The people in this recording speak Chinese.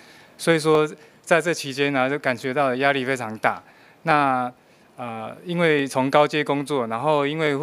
所以说在这期间呢，就感觉到压力非常大。那呃，因为从高阶工作，然后因为忽